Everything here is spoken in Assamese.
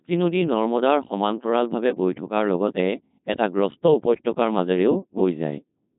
তাপ্তি নদী নৰ্মদাৰ সমান্তৰালভাৱে বৈ থকাৰ লগতে এটা গ্ৰস্ত উপত্যকাৰ মাজেৰেও বৈ যায়।